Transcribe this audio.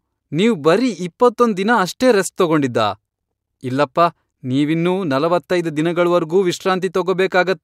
ನೀವ್ ಬರೀ ಇಪ್ಪತ್ತೊಂದ್ ದಿನ ಅಷ್ಟೇ ರೆಸ್ಟ್ ತಗೊಂಡಿದ್ದಾ?! ಇಲ್ಲಪ್ಪ, ನೀವಿನ್ನೂ ನಲವತ್ತೈದ್ ದಿನಗಳ್ವರ್ಗೂ ವಿಶ್ರಾಂತಿ ತಗೊಬೇಕಾಗತ್ತೆ.